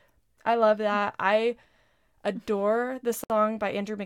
I love that. I adore the song by Andrew